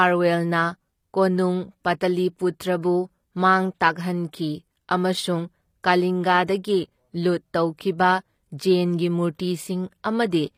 ꯈꯥꯔꯋꯦꯜꯅ ꯀꯣꯅꯨꯡ ꯄꯇꯂꯤꯄꯨꯇ꯭ꯔꯕꯨ ꯃꯥꯡ ꯇꯥꯛꯍꯟꯈꯤ ꯑꯃꯁꯨꯡ ꯀꯂꯤꯡꯒꯗꯒꯤ ꯂꯨꯠ ꯇꯧꯈꯤꯕ ꯖꯦꯟꯒꯤ ꯃꯨꯔꯇꯤꯁꯤꯡ ꯑꯃꯗꯤ